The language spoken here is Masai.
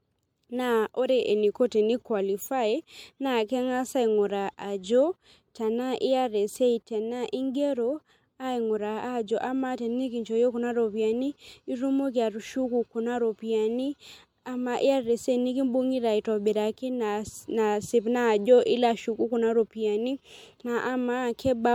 naa ore eniko naa keng'as ainguraa ajo tenaa iyata esiai tenaa igero, ainguraa ajo amaa tenikincho iyie Kuna ropiyiani itumoki atushuku Kuna ropiyiani, amaa iyata esiai nikibungita aitobiraki naasip naa ajo ilo ashuku Kuna ropiyiani amaa kebaa